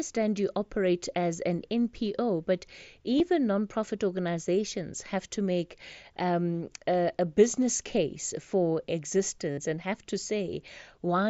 understand you operate as an NPO, but even non-profit organizations have to make um, a, a business case for existence and have to say why